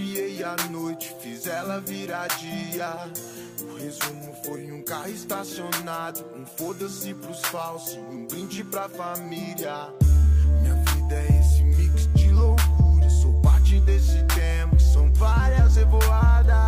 a noite, fiz ela virar dia. O resumo foi um carro estacionado, um foda-se pros falsos e um brinde pra família. Minha vida é esse mix de loucura. Sou parte desse tema, são várias revoadas.